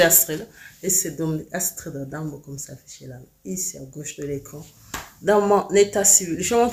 d'Astrid. Et c'est dommage Astrid, dans mon comme ça ici à gauche de l'écran. Dans mon état civil, je vais